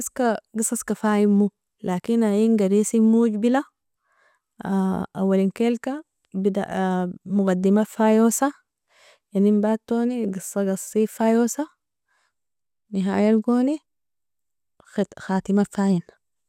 iska gisiska faimo lakin ein garesen mojbila, awalinkelka mogadima faiosa, inenbatoni gisaga asi faiosa nihayalgoni khatima faina